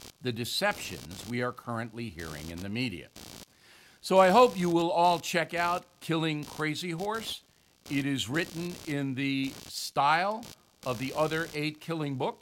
the deceptions we are currently hearing in the media. So I hope you will all check out Killing Crazy Horse. It is written in the style of the other eight killing books.